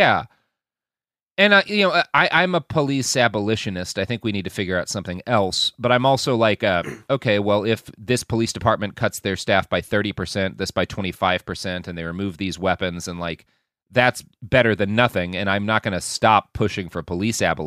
Yeah, and I, uh, you know, uh, I, I'm a police abolitionist. I think we need to figure out something else. But I'm also like, uh, okay, well, if this police department cuts their staff by 30%, this by 25%, and they remove these weapons and like that's better than nothing. And I'm not going to stop pushing for police